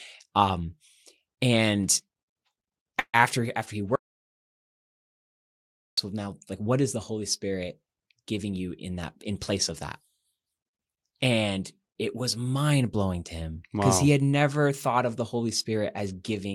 Um and after after he worked so now like what is the Holy Spirit giving you in that in place of that? And it was mind blowing to him because wow. he had never thought of the Holy Spirit as giving